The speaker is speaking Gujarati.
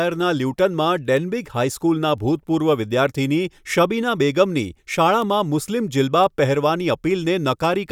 લ્યુટનમાં ડેનબીગ હાઈસ્કૂલના ભૂતપૂર્વ વિદ્યાર્થીની શબીના બેગમની શાળામાં મુસ્લિમ જીલબાબ પહેરવાની અપીલને નકારી